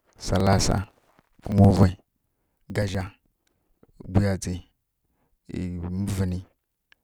salasa, muvi, gazja, buyadzi, mǝvǝni,